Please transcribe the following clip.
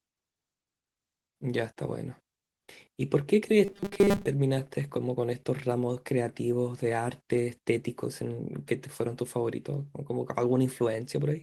Ya está bueno. ¿Y por qué crees tú que terminaste como con estos ramos creativos de arte, estéticos, en que te fueron tus favoritos? ¿O como que alguna influencia por ahí?